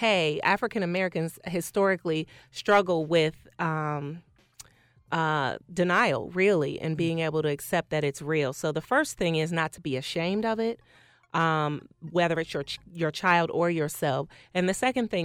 okay. African Americans historically struggle with um, uh, denial, really, and being able to accept that it's real. So the first thing is not to be ashamed of it um, whether it's your your child or yourself. And the second thing